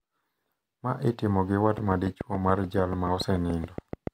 Ma itimo gi wat madichuo mar jal ma mosenindo.